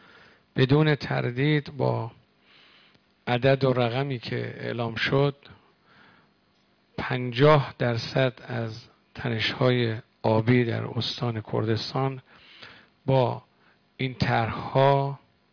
بدون تردید با عدد و رقمی که اعلام شد پنجاه درصد از تنشهای آبی در استان کردستان با این طرحها